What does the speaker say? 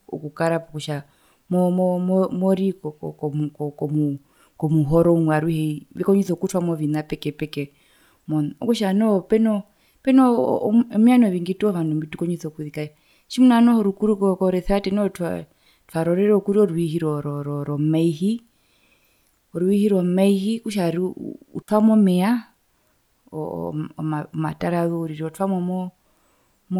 okura pokutja mo mo mori ko ko komu komu komuhoro umwe aruheuso kutwamo vina peke peke okutja noho peno iano mingi toho vandu mbitukondjisa okuzika tjimuna `noho rukuru koresevate twarorere okuria orwiihi ro ro romaihi orwihi romaihi okutja ruu utwamo meya oo oo omatarazu uriri otwamo mo